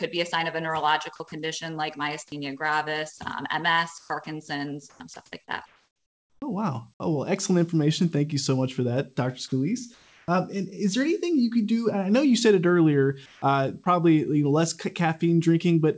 could be a sign of a neurological condition like myasthenia gravis, MS, um, Parkinson's, um, stuff like that. Oh, wow. Oh, well, excellent information. Thank you so much for that, Dr. Scalise. Um, and is there anything you could do? I know you said it earlier, uh, probably you know, less ca- caffeine drinking, but